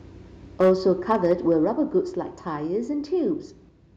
also covered were rubber goods like tyres and tubes